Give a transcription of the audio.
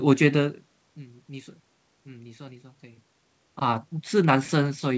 我觉得，嗯，你说，嗯，你说你说可以，啊，是男生，所